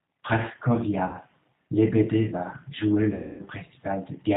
Praskovya Lebedeva jouait le principal de